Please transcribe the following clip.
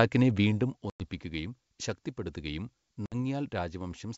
ലഡാക്കിനെ വീണ്ടും ഒന്നിപ്പിക്കുകയും ശക്തിപ്പെടുത്തുകയും, നംഗ്യാൽ രാജവംശം